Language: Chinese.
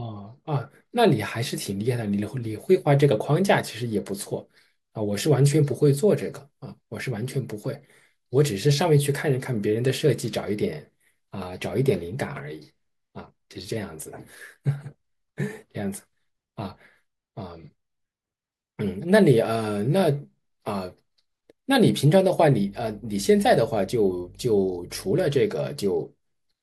啊，那你还是挺厉害的，你会你会画这个框架，其实也不错啊。我是完全不会做这个啊，我是完全不会，我只是上面去看一看别人的设计，找一点啊，找一点灵感而已啊，就是这样子，的，这样子啊啊嗯，那你呃，那啊、那你平常的话，你呃，你现在的话就，就除了这个就